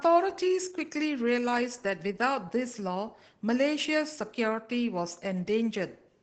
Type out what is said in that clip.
authorities quickly realised that without this law Malaysia's security was endangered